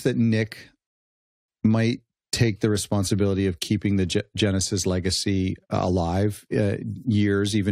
that Nic might take the responsibility of keeping the Genesis legacy uh, alive uh, years even